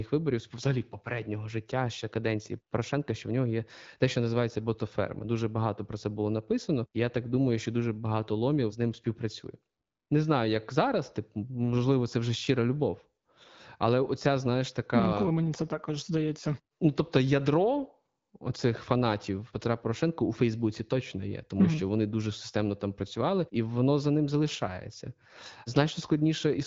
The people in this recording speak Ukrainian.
виборів, взагалі попереднього життя, ще каденції Порошенка, що в нього є те, що називається ботоферми. Дуже багато про це було написано. я так думаю, що дуже багато ломів з ним співпрацює. Не знаю, як зараз, типу, можливо, це вже щира любов. Але оця, знаєш, така. Ну, коли мені це також здається. Ну, тобто, ядро Оцих фанатів Петра Порошенка у Фейсбуці точно є, тому mm-hmm. що вони дуже системно там працювали, і воно за ним залишається. Значно складніша